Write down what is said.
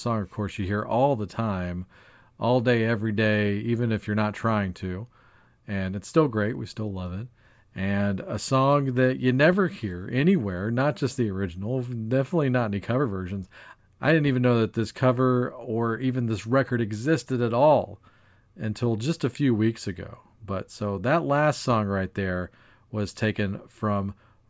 song, of course, you hear all the time, all day, every day, even if you're not trying to. And it's still great. We still love it. And a song that you never hear anywhere, not just the original, definitely not any cover versions. I didn't even know that this cover or even this record existed at all until just a few weeks ago. But so that last song right there was taken from